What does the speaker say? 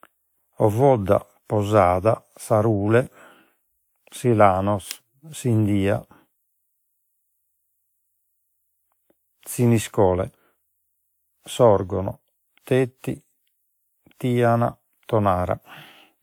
Ovodda Posada Sarule Silanos Sindia Thiniscole Sorgono Teti Tiana Tonara